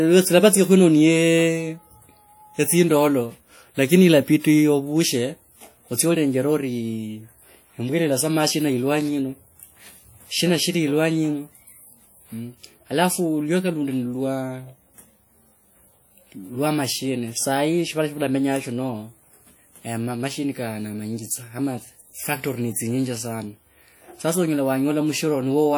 tsilava tsikhwinonie, etsindolo, lakini ilapiti ovushe otsie olenjere ori yimbwa yino yilasamanga shina yilwanyi yino shina shili yilwanyi yino mmmh. Alafu luyoka lundi ni lwa, lwa mashini sahi shivala sha khulamenya shino, na, ma, mashini ka, na manyinji tsa, ama factory ne tsinyinji sana, sasa onyola wanyola mushiro niwo wa